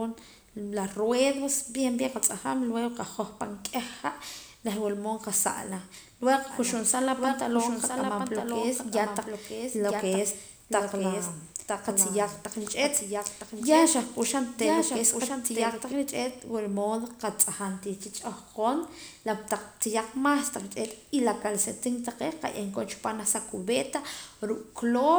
la ruedos bien bien qatz'ajaam pan k'ih ha' reh wula mood nqa' sa'laa luego qaku'xuum sa la pantaloon qaq'amam pa lo que es la taq qatziyaaq kotaq rich'eet' ya xahk'uxaa la tziyaq kotaq rich'eet wula mood qatz'ajaam ch'ahkoon la tziyaq más k'ih la calcetín taqee' qaye'eem koon chi paam janaj sa cubeta ruu' cloro